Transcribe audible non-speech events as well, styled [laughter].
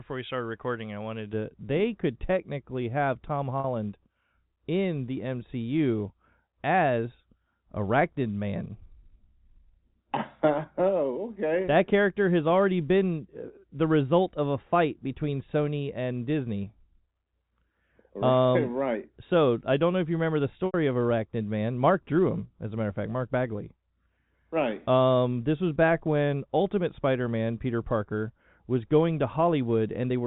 before we started recording. I wanted to. They could technically have Tom Holland in the MCU as Arachnid Man. [laughs] oh, okay. That character has already been the result of a fight between Sony and Disney. [laughs] Right, um, right. So I don't know if you remember the story of Arachnid Man. Mark drew him, as a matter of fact, Mark Bagley. Right. Um, this was back when Ultimate Spider-Man, Peter Parker, was going to Hollywood, and they were